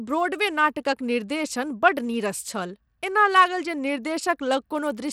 Broadway नाटकक निर्देशन बड्ड नीरस छल। एना लागल जे निर्देशक लग कोनो